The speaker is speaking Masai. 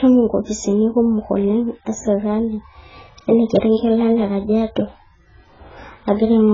inkopisini kumok oleng' esirkali ele kerenket Lang' lekajiado agira